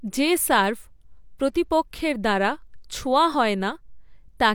যে সার্ভ প্রতিপক্ষের দ্বারা ছোঁয়া হয় না,